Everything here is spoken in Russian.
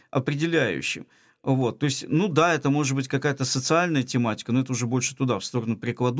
определяющим. Вот, то есть, ну да, это может быть какая-то социальная тематика, но это уже больше туда, в сторону прикладухи,